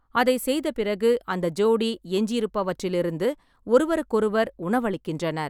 அதைச் செய்த பிறகு, அந்த ஜோடி எஞ்சியிருப்பவற்றிலிருந்து ஒருவருக்கொருவர் உணவளிக்கின்றனர்.